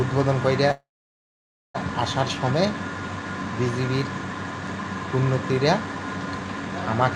উদ্বোধন করে আসার সময় বিজিবির উন্নতিরা আমাকে